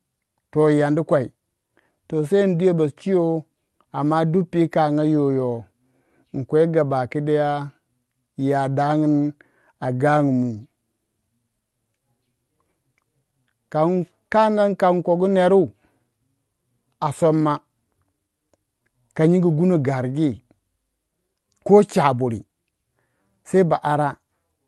yi yandu kwei se induya ba chiyo am duk pi yika nya yon yoh inkwe ya dangin gangu mu kan kogu neru a soma ka nying guno gargi ko cha buri sei ba ara.